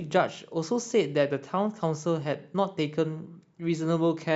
judge also said that the town council had not taken reasonable care